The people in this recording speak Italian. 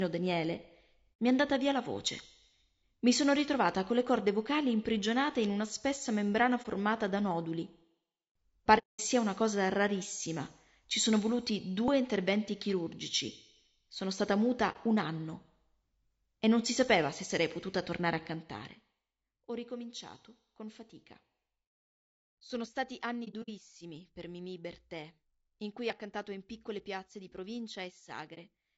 Daniele, mi è andata via la voce. Mi sono ritrovata con le corde vocali imprigionate in una spessa membrana formata da noduli. Pare sia una cosa rarissima. Ci sono voluti due interventi chirurgici. Sono stata muta un anno e non si sapeva se sarei potuta tornare a cantare. Ho ricominciato con fatica. Sono stati anni durissimi per Mimì Bertè, in cui ha cantato in piccole piazze di provincia e sagre,